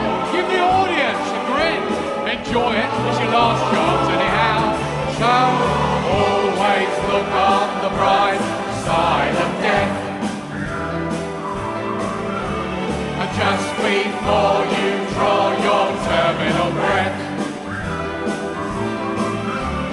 give the audience a grin. Enjoy it, it's your last chance anyhow. So, always look on the bright side of death. And just before